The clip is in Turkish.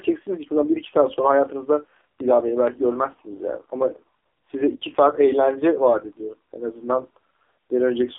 kaybedeceksiniz ki? Şuradan bir iki saat sonra hayatınızda bir daha beni belki görmezsiniz yani. Ama size 2 saat eğlence vaat ediyorum. En azından Bir önceki